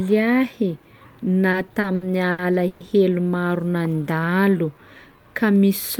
ahy na tamin'ny alahelo maro nandalo, ka misaotra